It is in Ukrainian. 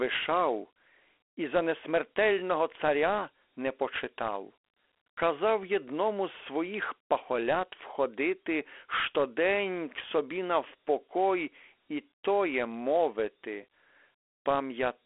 вивишав і за несмертельного царя не почитав. Казав єдному з своїх пахолят входити щодень к собі навпокой і тоє мовити, пам'ятай,